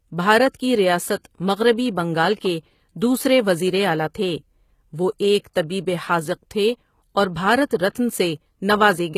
بھارت کی ریاست مغربی بنگال کے دوسرے وزیر اعلٰی تھے وہ ایک طبیب حاذق تھے اور بھارت رتن سے نوازے